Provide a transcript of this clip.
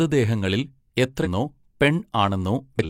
മൃതദേഹങ്ങളിൽ എത്രയെണ്ണം ആണെന്നോ പെൺ ആണെന്നോ